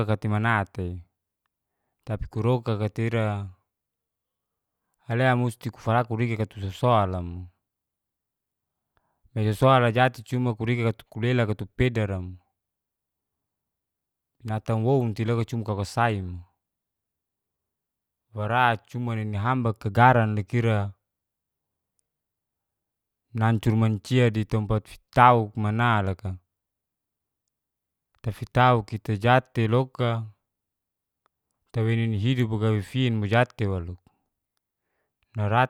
katemana tei tapi kurogaka tei ira alea musti kufalaru turikat sosora la mo. misosora jat'te cuma turikat tukulelaka tukupedara mo, natawounti loka cuma kauksainwo. Warat cuma nini hambar ka garan'le kira nancur mancia ditempat fitauk mana loka. Tafitaut kita jat'te loka taweni'ni hidup gafifinmo jat'te walo. Naratan